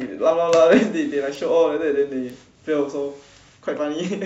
laugh laugh laugh then they like like show off like that then they fail also quite funny